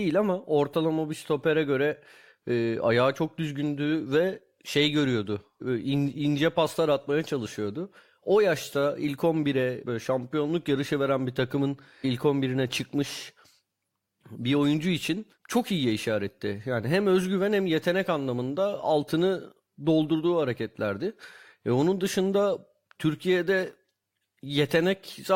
değil ama ortalama bir stopere göre e, ayağı çok düzgündü ve şey görüyordu. E, in, ince paslar atmaya çalışıyordu. O yaşta ilk 11'e böyle şampiyonluk yarışı veren bir takımın ilk 11'ine çıkmış bir oyuncu için çok iyiye işaretti. Yani hem özgüven hem yetenek anlamında altını doldurduğu hareketlerdi. E onun dışında Türkiye'de yetenek